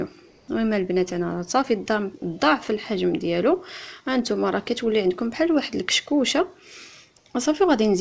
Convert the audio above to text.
المهم البنات انا صافي ضاعف الحجم ديالو هانتوما راه كتولي عندكم بحال واحد الكشكوشه وصافي غادي نزيد